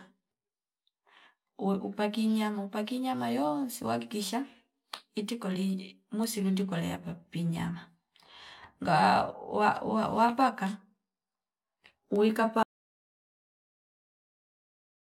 uwe upaki nyama upaki nyama yonsi uhakikisha itikoli musi vitu kolea papi nyama ngaa wa- wa- wapaka uwikapa